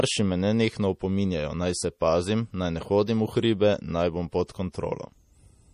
starši me nenehno opominjajo, naj se pazim, naj ne hodim v hribe, naj bom pod kontrolo.